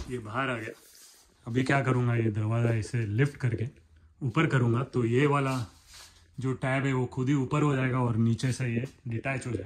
ये बाहर आ गया अभी क्या करूँगा ये दरवाज़ा इसे लिफ्ट करके ऊपर करूँगा तो ये वाला जो टैब है वो खुद ही ऊपर हो जाएगा और नीचे से ये डिटैच हो